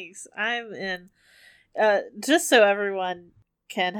thanks i'm in uh just so everyone can